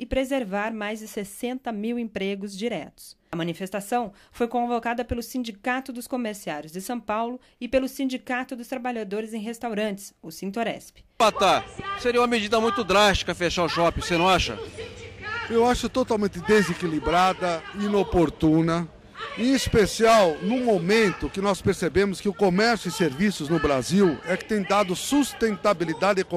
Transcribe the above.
e preservar mais de 60 mil empregos diretos. A manifestação foi convocada pelo Sindicato dos Comerciários de São Paulo e pelo Sindicato dos Trabalhadores em Restaurantes, o Sintoresp. Pata, seria uma medida muito drástica fechar o shopping, você não acha? eu acho totalmente desequilibrada, inoportuna, em especial no momento que nós percebemos que o comércio e serviços no Brasil é que tem dado sustentabilidade